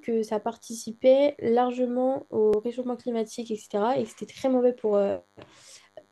que ça participait largement au réchauffement climatique, etc. Et que c'était très mauvais pour, euh,